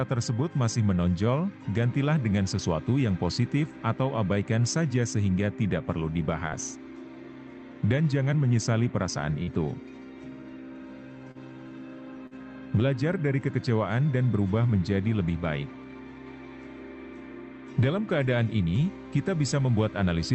tersebut masih menonjol, gantilah dengan sesuatu yang positif atau abaikan saja sehingga tidak perlu dibahas. Dan jangan menyesali perasaan itu. Belajar dari kekecewaan dan berubah menjadi lebih baik. Dalam keadaan ini, kita bisa membuat analisis